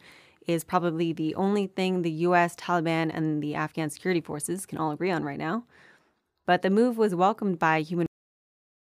is probably the only thing the US, Taliban, and the Afghan security forces can all agree on right now. But the move was welcomed by human